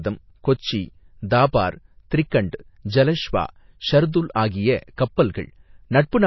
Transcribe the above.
கொச்சி, தாபார், த்ரிகண்ட், ஜலஷ்வா, ஷர்துல் ஆகிய கப்பல்கள் நட்பு